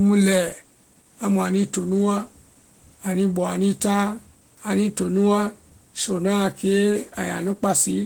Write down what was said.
mu lɛɛ amu anu to nu wa anuĩ bɔ anuĩ táa anu to nu wa sunaá a kee aiya nu kpasi,